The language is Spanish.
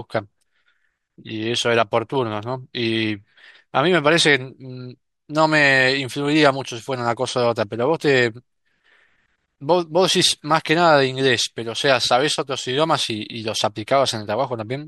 traduzcan. Y eso era por turnos, ¿no? Y a mí me parece que mm, no me influiría mucho si fuera una cosa u otra, pero vos te, vos, vos decís más que nada de inglés, pero o sea, ¿sabés otros idiomas y, y los aplicabas en el trabajo también?